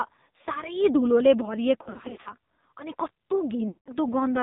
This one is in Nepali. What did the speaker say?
साह्रै धुलोले भरिएको रहेछ अनि कस्तो घिनलाग्दो गन्ध